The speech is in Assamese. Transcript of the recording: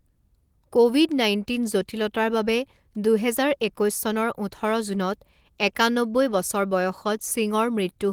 ক'ভিড নাইণ্টিন জটিলতাৰ বাবে দুহেজাৰ একৈছ চনৰ ওঠৰ জুনত একান্নব্বৈ বছৰ বয়সত সিঙৰ মৃত্যু